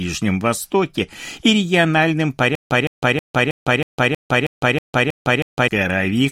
Ближнем Востоке и региональным порядком Аравии и